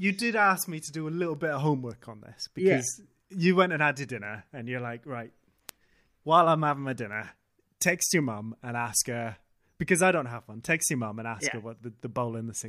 you did ask me to do a little bit of homework on this because yeah. you went and had your dinner and you're like, right, while I'm having my dinner, text your mum and ask her, because I don't have one, text your mum and ask yeah. her what the, the bowl in the sink